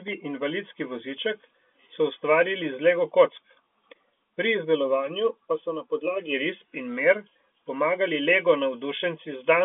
invalidski voziček so ustvarili iz lego kock, pri izdelovanju pa so na podlagi risb in mer pomagali lego navdušenci z